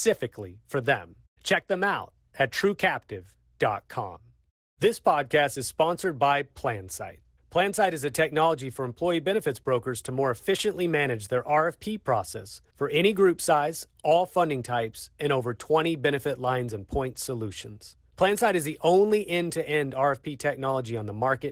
specifically for them. Check them out at truecaptive.com. This podcast is sponsored by PlanSite. PlanSite is a technology for employee benefits brokers to more efficiently manage their RFP process for any group size, all funding types, and over 20 benefit lines and point solutions. PlanSite is the only end to end RFP technology on the market